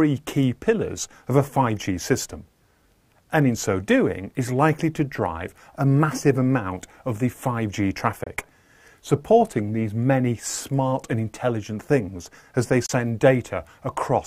key pillars of a 5G system. And in so doing, is likely to drive a massive amount of the 5G traffic, supporting these many smart and intelligent things as they send data across